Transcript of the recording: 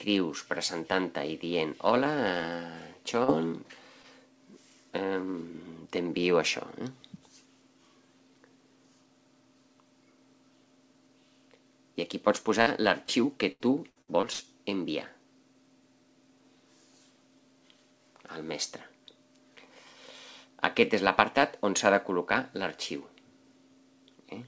escrius presentant-te i dient hola, John, t'envio això. Eh? I aquí pots posar l'arxiu que tu vols enviar al mestre. Aquest és l'apartat on s'ha de col·locar l'arxiu. Eh?